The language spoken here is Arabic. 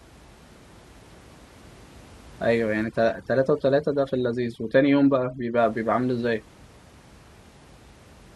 ايوه يعني تا- تلاتة وتلاتة ده في اللذيذ وتاني يوم بقى بيبقى بيبقى عامل ازاي